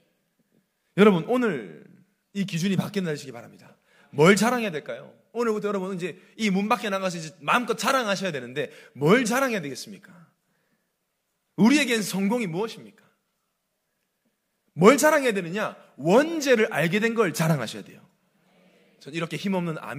여러분 오늘 이 기준이 바뀐다시기 바랍니다. 뭘 자랑해야 될까요? 오늘부터 여러분은 이제 이문 밖에 나가서 이제 마음껏 자랑하셔야 되는데 뭘 자랑해야 되겠습니까? 우리에겐 성공이 무엇입니까? 뭘 자랑해야 되느냐? 원죄를 알게 된 걸 자랑하셔야 돼요. 전 이렇게 힘없는 아멘이